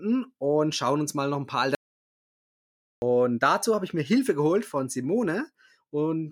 Hunden und schauen uns mal noch ein paar Und dazu habe ich mir Hilfe geholt von Simone und